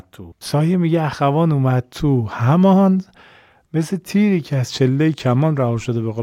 تو سایه میگه اخوان اومد تو همان مثل تیری که از چله کمان رها شده به قول